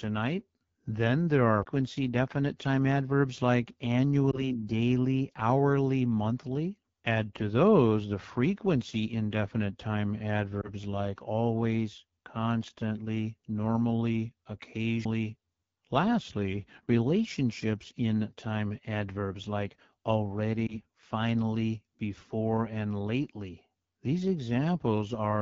tonight. Then there are frequency definite time adverbs like annually, daily, hourly, monthly. Add to those the frequency indefinite time adverbs like always, constantly, normally, occasionally. Lastly, relationships in time adverbs like already, finally, before, and lately. These examples are